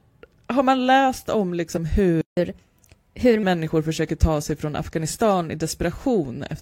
har man läst om liksom hur hur människor försöker ta sig från Afghanistan i desperation efter